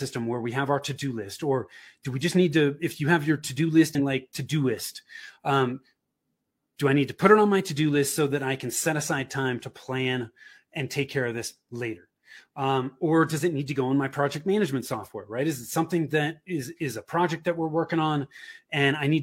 system where we have our to-do list, or do we just need to? If you have your to-do list like Todoist, um, do I need to put it on my to-do list so that I can set aside time to plan and take care of this later? um, or does it need to go in my project management software right is it something that is is a project that we're working on and i need